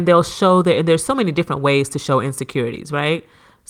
they'll show that and there's so many different ways to show insecurities, right?